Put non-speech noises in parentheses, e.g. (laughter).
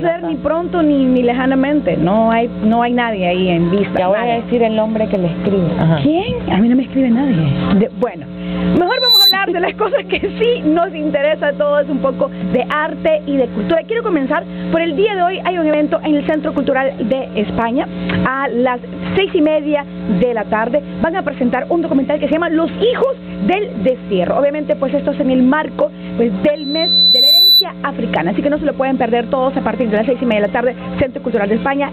suceder ni pronto ni, ni lejanamente. No hay no hay nadie ahí en vista. Ya voy a decir el nombre que le escribe. ¿Quién? A mí no me escribe nadie. bueno, Mejor vamos a hablar de las (laughs) cosas que sí nos interesa a todos, un poco de arte y de cultura. Quiero comenzar por el día de hoy. Hay un evento en el Centro Cultural de España a las seis y media de la tarde. Van a presentar un documental que se llama Los hijos del destierro. Obviamente, pues esto es en el marco pues, del mes de la herencia africana, así que no se lo pueden perder todos a partir de las seis y media de la tarde, Centro Cultural de España,